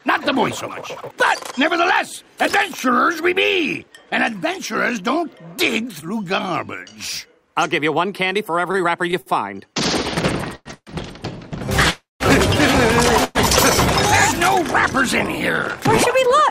Not the boy so much, but nevertheless, adventurers we be. And adventurers don't dig through garbage. I'll give you one candy for every wrapper you find. Wrappers in here. Where should we look?